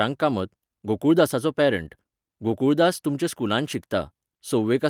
कामत, गोकुळदासाचो पॅरंट. गोकुळदास, तुमच्या स्कूलांत शिकता, सव्वेक